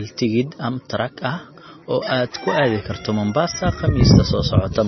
tigidh amtrak ah oo aad ku aadi karto mombasa khamiista soo socota